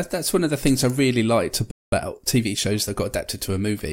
that, that's one of the things I really liked about TV shows that got adapted to a movie.